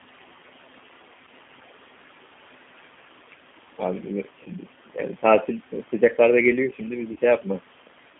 Abi yok şimdi yani tatil sıcaklarda geliyor şimdi bizi şey yapma.